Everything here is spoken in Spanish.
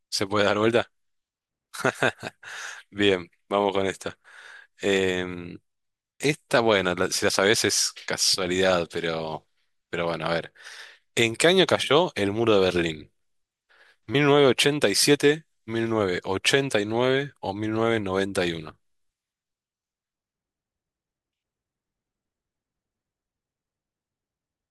¿Se puede dar vuelta? Bien, vamos con esta. Em, esta, bueno, la- si la sabes es casualidad, pero, pero bueno, a ver. ¿En qué año cayó el muro de Berlín? mil mil novecientos novecientos ochenta ochenta y siete mil novecientos ochenta y nueve o mil novecientos noventa y uno